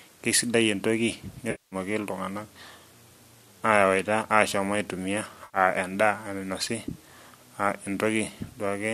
keisidai entoki netumoki iltung'anak ayawaita ashom aitumiyia aa endaa enainosi uh entoki duake